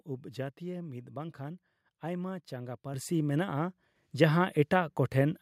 ᱩᱯᱚᱡᱟᱹᱛᱤᱭᱟᱜ ᱢᱤᱫ ᱵᱟᱝᱠᱷᱟᱱ ᱟᱭᱢᱟ ᱪᱟᱸᱜᱟ ᱯᱟᱹᱨᱥᱤ ᱢᱮᱱᱟᱜᱼᱟ, ᱡᱟᱸᱦᱟ ᱮᱴᱟᱜ ᱠᱚ ᱴᱷᱮᱱ